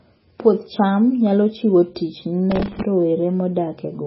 Puoth cham nyalo chiwo tich ne rowere modak e